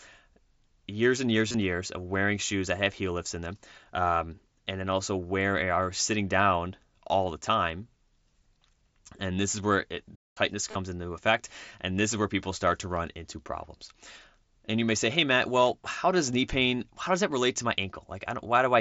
years and years and years of wearing shoes that have heel lifts in them, um, and then also where are sitting down all the time. And this is where it, this tightness comes into effect, and this is where people start to run into problems. And you may say, "Hey Matt, well, how does knee pain? How does that relate to my ankle? Like, I don't, why do I